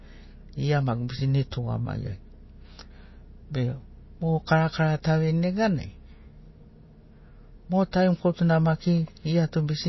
Gia maki bisini tugamagia be mo karakara taveini neganai, mo taim kotuna maki gia tu bisini